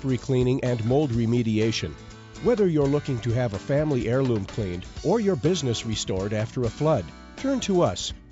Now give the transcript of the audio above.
cleaning and mold remediation. Whether you're looking to have a family heirloom cleaned or your business restored after a flood, turn to us